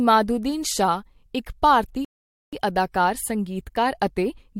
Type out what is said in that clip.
ਇਮਾਦੁਦੀਨ ਸ਼ਾਹ ਇੱਕ ਭਾਰਤੀ ਅਦਾਕਾਰ, ਸੰਗੀਤਕਾਰ ਅਤੇ